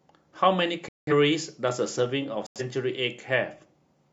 how many calories does a serving of Century Egg have